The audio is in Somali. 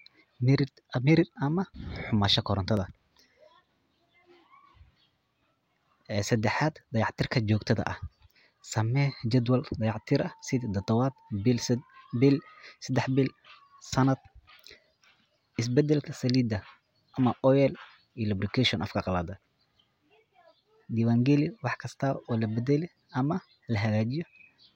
mirir ama humansho korontada, ee sadahat dayactirka samee jadwal dacaytirka sidi tadawat bil sadex bil sanad isbadlka ama oil obligation oo afka qalad ah, diwangalu waxkasta oo labadali ama lahagajiyo